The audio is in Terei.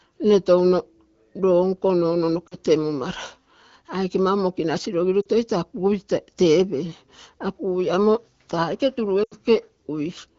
nne touno lonko ono-ono noke temumara aike mau mokinasi logiro taa kugui toi tepei, ako kugui amo taa aike turugenke uii